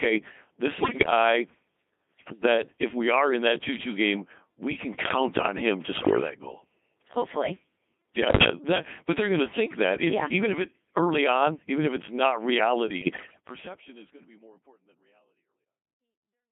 okay, this is a guy that if we are in that 2 2 game, we can count on him to score that goal. Hopefully. Yeah, that, that but they're going to think that if, yeah. even if it early on, even if it's not reality, perception is going to be more important than reality early on. He, they're